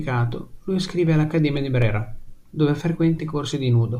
Purificato lo iscrive all'Accademia di Brera dove frequenta i corsi di nudo.